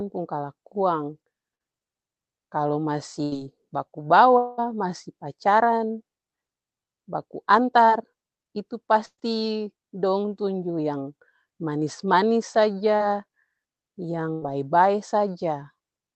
pung kalakuang. Kalu masi baku bawa, masi pacaran baku antar itu pasti dong tunju yang manis-manis saja, yang bae-bae saja,